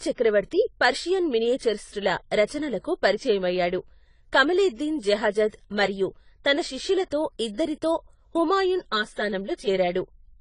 చక్రవర్తి Persian మినియేచరిస్టుల రచనలకు పరిచయమయ్యాడు, కమలేద్దీన్ బెహజాద్ మరియు తన శిష్యులలో ఇద్దరితో హుమాయూన్ ఆస్థానంలో చేరాడు.